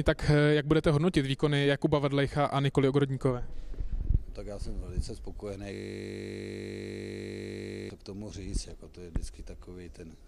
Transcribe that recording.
tak eh, jak budete hodnotit výkony Jakuba Vedlejcha a Nikoli Ogrodníkové? Tak já jsem velice spokojený, co k tomu říct, jako to je vždycky takový ten